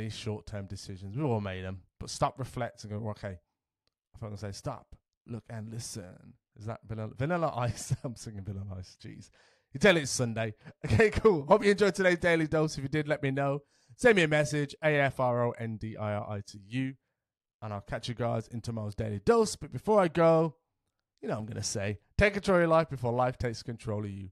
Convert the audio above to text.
short term decisions. We've all made them, but stop, reflect, and go, okay, if I'm going to say stop, look, and listen. Is that Vanilla, vanilla Ice? I'm singing Vanilla Ice. Jeez. You tell it's Sunday. Okay, cool. Hope you enjoyed today's Daily Dose. If you did, let me know. Send me a message, A-F-R-O-N-D-I-R-I to you. And I'll catch you guys in tomorrow's Daily Dose. But before I go, you know I'm going to say, take control of your life before life takes control of you.